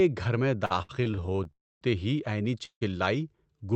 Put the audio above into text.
گھر میں داخل ہوتے ہی عینی چلائی،